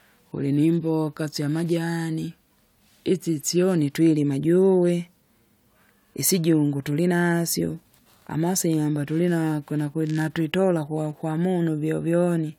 kulini mboka syamajani, itsi syoni twilima juw, isijungu tulinasyo, amasiamba tulinakwe nakwi- natwitola kuwa kwamunu vyovyoni.